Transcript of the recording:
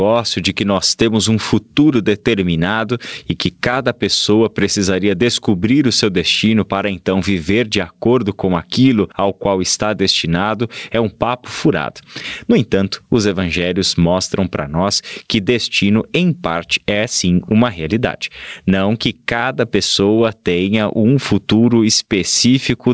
negócio de que nós temos um futuro determinado e que cada pessoa precisaria descobrir o seu destino para então viver de acordo com aquilo ao qual está destinado é um papo furado. No entanto, os evangelhos mostram para nós que destino, em parte, é sim uma realidade. Não que cada pessoa tenha um futuro específico